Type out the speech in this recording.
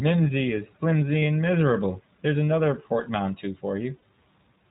‘mimsy’ is ‘flimsy and miserable’ - there’s another portmanteau for you.